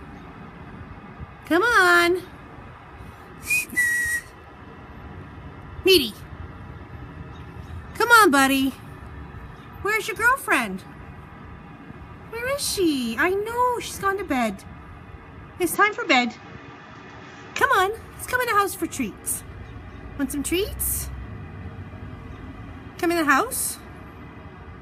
Come on. Meaty. Come on, buddy. Where's your girlfriend? Where is she? I know, she's gone to bed. It's time for bed. Come on, let's come in the house for treats. Want some treats? Come in the house?